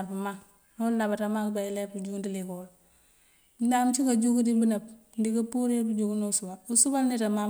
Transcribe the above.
pëman ewúlabaţën mak bá eleev pëjúun ekol. Ndah mëncí këjúk dí bënëp mëndí këpurir pëjúk ná usúbal, usúbal neţe mamba